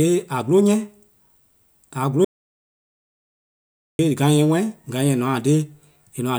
:yee' :a 'glo 'ni, ;mor :a 'glo Gan ni worn 'i gan-ni: :eh :ne-a